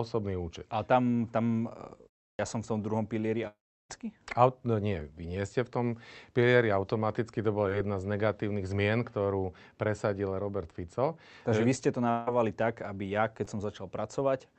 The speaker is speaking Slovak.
osobný účet. A tam, tam ja som v tom druhom pilieri automaticky? Aut, no nie, vy nie ste v tom pilieri automaticky, to bola jedna z negatívnych zmien, ktorú presadil Robert Fico. Takže e, vy ste to navrhovali tak, aby ja, keď som začal pracovať,